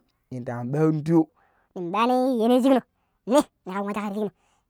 min ndan ɓano tiyo nin nɗan ɓa no i shiƙono ne nikan tomti shikno